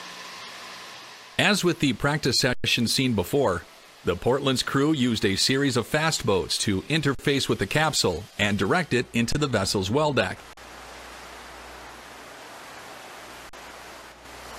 As with the practice session seen before, the Portland's crew used a series of fast boats to interface with the capsule and direct it into the vessel's well deck.